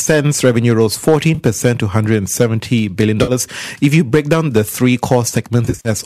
cents. Revenue rose 14% to $170 billion. If you break down the three core segments, it says